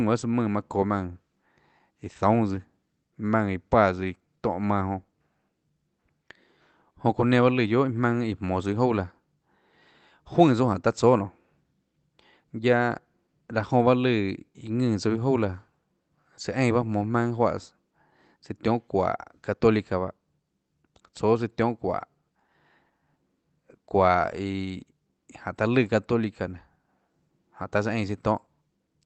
bahâ tsøã mùnã manã çoå maùnã iã zoúnâ tsøã maùnã iã páã tsøã tóhã manã jonã jonã çounã nenã bahâ lùã guiohà jmaønâ iã jmonå tsouã iâ jouà laã juønè tsouã jánhå taã tsóâ nonê guiaâ laã jonã bahâ lùã iã ðùnã tsouã iâ jouà laã søã eínã bahâ jmonå maønâ juáhãs søã tionhâ çuáhå católica bahâ tsoå søã tionhâ çuáhå çuáhå iiiå jáhå taã lùã católica nénå taã siã eínã siã tonhâ.